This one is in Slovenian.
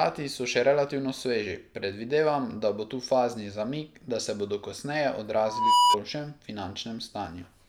so še relativno sveži, predvidevam, da bo tu fazni zamik, da se bodo kasneje odrazili v boljšem finančnem stanju.